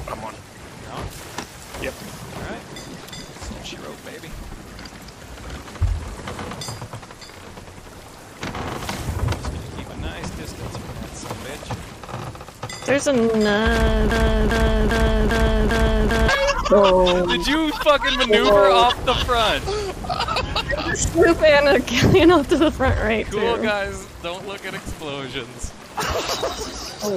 I'm on. you on? Yep. Alright. She wrote, baby. Just gonna keep a nice distance from that son bitch. There's another. Oh. Did you fucking maneuver oh. off the front? right. Swoop in and off to the front right. Cool, too. guys. Don't look at explosions. Holy